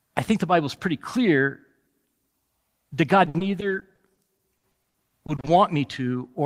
I think the Bible's pretty clear that God neither would want me to or